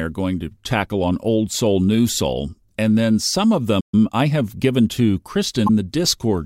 are going to tackle on Old Soul, New Soul. And then some of them I have given to Kristen the Discord